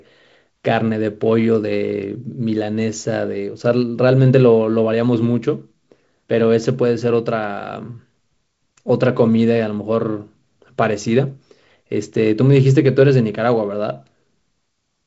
carne, de pollo, de milanesa, de, o sea, realmente lo, lo variamos mucho, pero ese puede ser otra, otra comida y a lo mejor parecida. Este, tú me dijiste que tú eres de Nicaragua, ¿verdad?